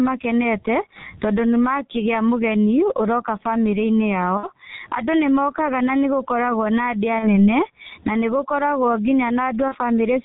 makenete tondũ nĩ makĩgĩa mũgeni ũroka bamĩrĩ-inĩ yao. Andũ nĩ mokaga na nĩgũkoragũo na ndĩa na nĩgũkoragũo nginya na andũ a bamĩrĩ